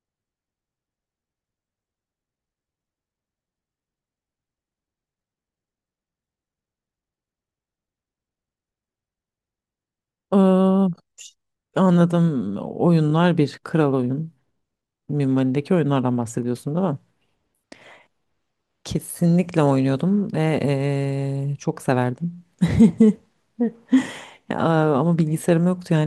Aa, anladım. Oyunlar bir kral oyun. Minvalindeki oyunlardan bahsediyorsun değil mi? Kesinlikle oynuyordum ve e, çok severdim. Ya, ama bilgisayarım yoktu yani